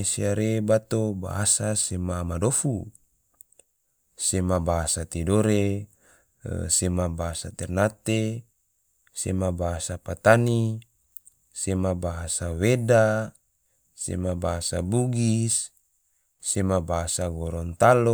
ne bato bahasa sema ma dofu, sema bahasa tidore, sema bahasa ternate, sema bahasa patani, sema bahasa weda, sema bahasa bugis, sema bahsa gorontalo,